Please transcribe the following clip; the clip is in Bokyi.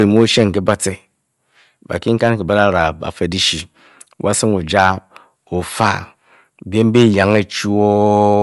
me oshe bakinkaa nke ba da ma ku-fe dyishi, washing oja oafa ryem bu-yuage chwon